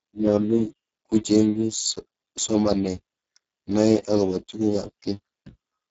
nyoluu kuchengu somanee naee akobo tukuk ab keny